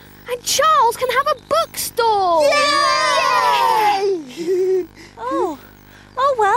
And Charles can have a bookstore. Yay! Yay! oh, oh well.